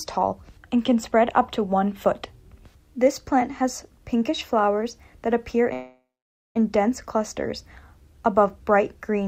tall and can spread up to one foot. This plant has pinkish flowers that appear in dense clusters above bright green